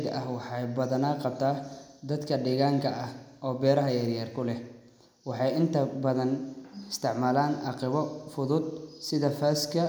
ah waxay badanaa qabta dadka deeganka ah oo beeraha yaryar ku leh. Waxay inta badan isticmaalan aqibo fudud sida faaska